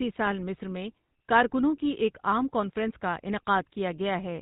سال مصر میں کارکنوں کی ایک عام کانفرنس کا انعقاد کیا گیا ہے ۔